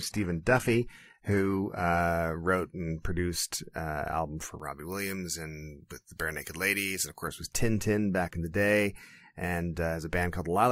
Stephen Duffy, who uh, wrote and produced uh, album for Robbie Williams and with the Barenaked Ladies, and of course was Tintin back in the day, and uh, has a band called Lilac